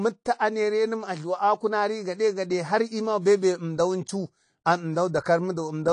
mitta ane remun a jluwi a kunare gade gade har ema bebe emdannucu aemdo da karmi or emdo